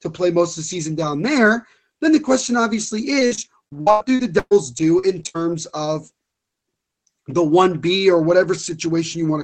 to play most of the season down there, then the question obviously is what do the Devils do in terms of the 1B or whatever situation you want